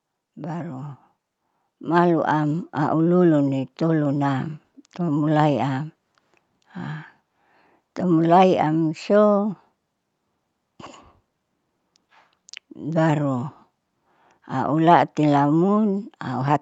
baru malu am aululuni tolonam, tolomulaiam tolomulaiam so baru aulati lahumun